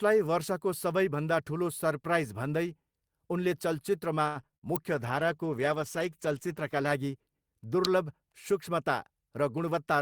'वर्षको सबैभन्दा ठुलो सरप्राइज' भन्दै उनले चलचित्रमा मुख्यधाराको व्यावसायिक चलचित्रका लागि दुर्लभ 'सूक्ष्मता' र 'गुणवत्ता'